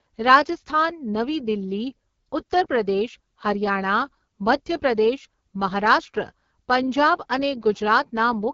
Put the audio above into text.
રાજસ્થાન, નવી દિલ્હી, ઉત્તર પ્રદેશ, હરિયાણા, મધ્ય પ્રદેશ, મહારાષ્ટ્ર, પંજાબ અને ગુજરાતના